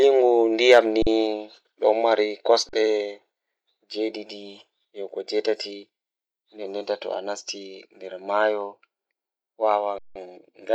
ɗokam Wala nafu masin Ɓe waɗi e nder aduna ɗon yidi jangirde e jokkuɗe ngesaɗe. Kono waɗugol